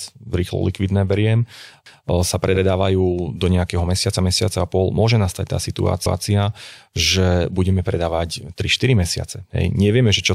rýchlo likvidné beriem, e, sa predávajú do nejakého mesiaca, mesiaca a pol. Môže nastať tá situácia, že budeme predávať 3-4 mesiace. Hej. Nevieme, že čo